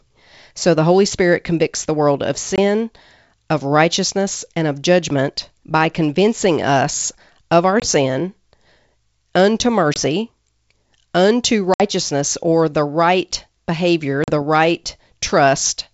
So the Holy Spirit convicts the world of sin, of righteousness, and of judgment by convincing us of our sin unto mercy, unto righteousness, or the right behavior, the right trust,